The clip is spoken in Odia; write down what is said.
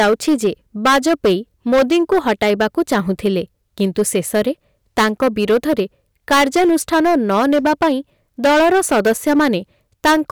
ଯେ ବାଜପେୟୀ, ମୋଦୀଙ୍କୁ ହଟାଇବାକୁ ଚାହୁଁଥିଲେ, କିନ୍ତୁ ଶେଷରେ ତାଙ୍କ ବିରୋଧରେ କାର୍ଯ୍ୟାନୁଷ୍ଠାନ ନନେବା ପାଇଁ ଦଳର ସଦସ୍ୟମାନେ ତାଙ୍କ